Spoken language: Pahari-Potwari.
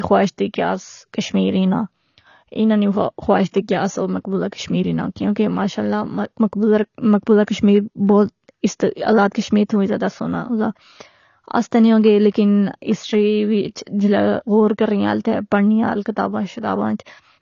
خواہش دی کہ اس کشمیر ہینہ، اناں نی وی خواہش دی کہ اس او مقبوضہ کشمیر ہینہ، کیونکہ ماشاءاللہ مقبوضہ کشمیر بہت آزاد کشمیر تھوں وی زیادہ سوہنہ دا، اس تہ نیاں گۓ لیکن ہسٹری وچ جلہ غور کری ال تہ پڑھنی ال کتاباں شتاباں اچ،